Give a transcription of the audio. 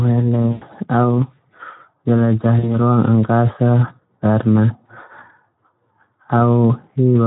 hele au jelajahi ruang angkasa karna au hi